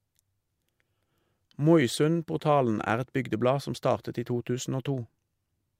Moisundportalen er et bygdeblad som startet i 2002.